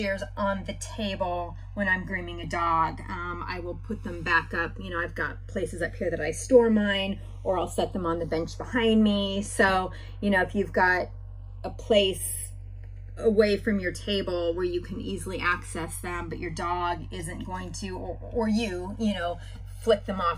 shears on the table when I'm grooming a dog. Um, I will put them back up. You know, I've got places up here that I store mine or I'll set them on the bench behind me. So, you know, if you've got a place away from your table where you can easily access them, but your dog isn't going to, or, or you, you know, flick them off